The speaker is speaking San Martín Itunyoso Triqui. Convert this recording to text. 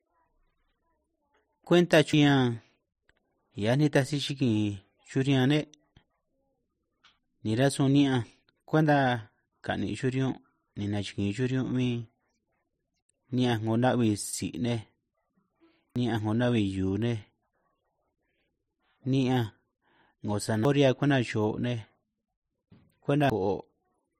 Kuenta chuj riñan hiaj nitaj chigin chuj riñan ne', ni rasun ni'ñanj kwenta ka'nin' chuj riñun' ni nachigin chuj riñun' bin ni'ñanj, 'ngo na'bi tsi' nej ni'ñanj 'ngo na'bi' hiu nej, ni'ñanj 'ngo sanahoria kwenta cho' nej kwenta ko'o